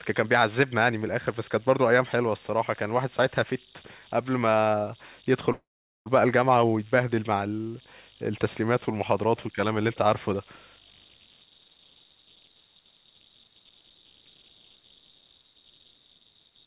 ك- كان بيعذبنا يعني من الاخر بس كانت برضو ايام حلوه الصراحه كان الواحد ساعتها فت قبل ما يدخل بقى الجامعه ويتبهدل مع ال... التسليمات والمحاضرات والكلام اللي انت عارفه ده